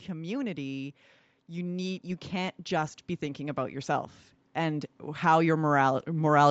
community, you need, you can't just be thinking about yourself and how your moral, morality